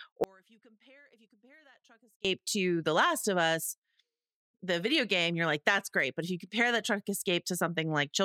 or escape to the last of us the video game, you're like, that's great. But if you compare that truck escape to something like